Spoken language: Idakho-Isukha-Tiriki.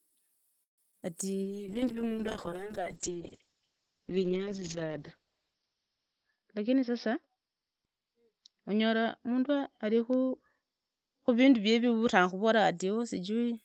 eti vindu vya mundu akherange ati vinyanziza ta lakini sasa unyola mundu akholanga vindu vievie arrange khuvula sijui ati ooh